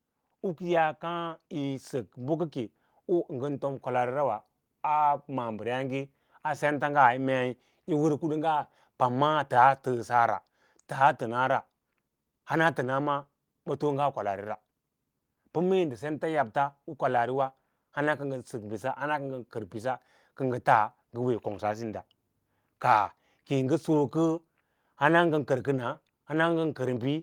U kiyaa kaa yi sak bukeka u a ngan tim kwalaari ra wa a maabiri nga a senta nga mee wai kanga dama lazsaara taa kanara hans tana ma ba ton mnga kwalaari ra pa mee nda sent yabts u kwalaari wa hana ka ngan sak biss hana ka ngan kar bis kanga tas nga wee kongsa sinda kar kan a hana ngan kar bi